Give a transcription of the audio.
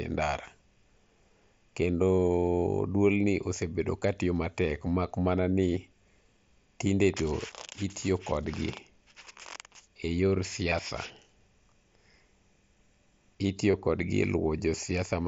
ndara. Kendo duolni sebedo katiyo matek mak mana ni tinde to itiyo kodgi eyor siasa.- Itiyo kodgi eluwo jo siasa